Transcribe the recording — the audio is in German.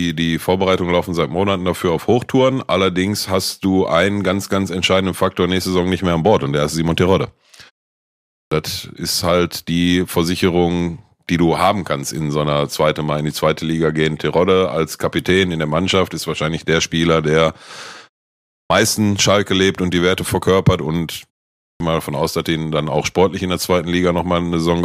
Die, die Vorbereitungen laufen seit Monaten dafür auf Hochtouren. Allerdings hast du einen ganz, ganz entscheidenden Faktor nächste Saison nicht mehr an Bord und der ist Simon Terodde. das ist halt die Versicherung die du haben kannst in so einer zweite Mal in die zweite Liga gehen. Terodde als Kapitän in der Mannschaft ist wahrscheinlich der Spieler, der meisten Schalke lebt und die Werte verkörpert und mal davon aus, dass du ihn dann auch sportlich in der zweiten Liga nochmal eine Saison